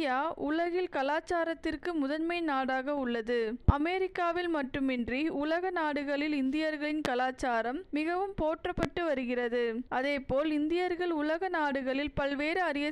உலகில் கலாச்சாரத்திற்கு முதன்மை நாடாக உள்ளது அமெரிக்காவில் மட்டுமின்றி உலக நாடுகளில் இந்தியர்களின் கலாச்சாரம் மிகவும் போற்றப்பட்டு வருகிறது அதேபோல் இந்தியர்கள் உலக நாடுகளில் பல்வேறு அரிய